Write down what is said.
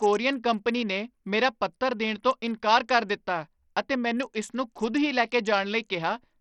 courier company ਨੇ ਮੇਰਾ ਪੱਤਰ ਦੇਣ ਤੋਂ ਇਨਕਾਰ ਕਰ ਦਿੱਤਾ ਅਤੇ ਮੈਨੂੰ ਇਸ ਨੂੰ ਖੁਦ ਹੀ ਲੈ ਕੇ ਜਾਣ ਲਈ ਕਿਹਾ